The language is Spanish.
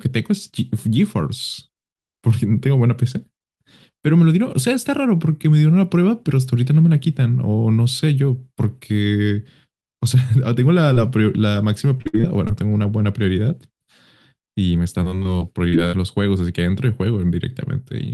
que tengo es Ge- GeForce, porque no tengo buena PC. Pero me lo dieron, o sea, está raro porque me dieron una prueba, pero hasta ahorita no me la quitan, o no sé yo, porque, o sea, tengo la, la, prior- la máxima prioridad, bueno, tengo una buena prioridad y me están dando prioridad en los juegos, así que entro y juego directamente. Y